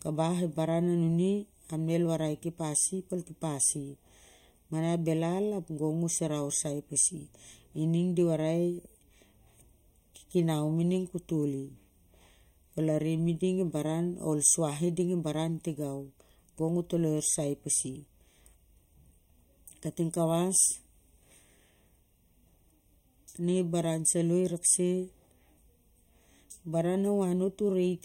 kabah ep barau na numi ap na el warai kepasi ap ol kepas i ma na belal ap gong u, sara orsai pasi ining di warai ep kikinau ma i ding ep barau tigau gong u toloi orsai pasi, kating kawas ning ep baran salo irak se baran nu anot na u re i